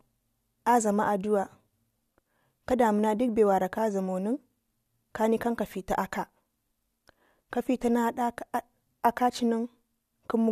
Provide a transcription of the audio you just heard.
a dlama addu'a kadamuna dikbe wora ka dlamo nen kani kan ka fiti aka kefina ko mugu